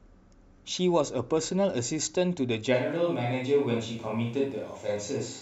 she was a personal assistant to the general manager when she committed the offences